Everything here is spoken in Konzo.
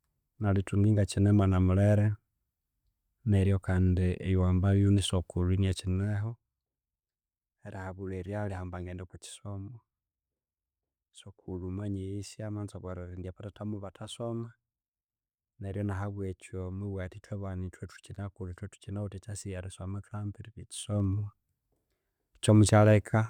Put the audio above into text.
nalhithunga ingakine mwana mulhere neryu kandi oyuwambyu ni sokulhu inakineho erihabulha eryo ryabya erihambangene okwa kisomo sokulhu mwanyeghesya amanzoborera indi athatha mubathasoma neryu ahabwekyu amabugha athi ithwebana ithwe thukinakulha ithwe thukinawithe e chance eyerisoma thuhambirire ekisomo ekyo mukyalheka